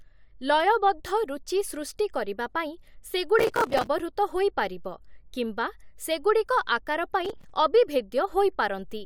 ଲୟବଦ୍ଧ ରୁଚି ସୃଷ୍ଟି କରିବା ପାଇଁ ସେଗୁଡ଼ିକ ବ୍ୟବହୃତ ହୋଇପାରିବ କିମ୍ବା ସେଗୁଡ଼ିକ ଆକାର ପାଇଁ ଅବିଭେଦ୍ୟ ହୋଇପାରନ୍ତି